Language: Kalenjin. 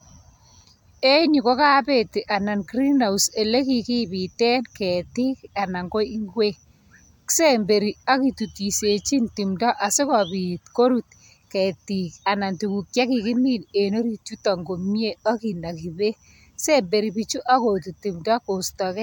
En yu kokabeti anan greenhouse ele kikibiten ketik anan ko ingwek, kisemberi akitutishechin timdo asi kopit korut ketik anan tuguk che kikimin en orit yuto komnye ainaki bek semnberi pichu akututi timndo koistake.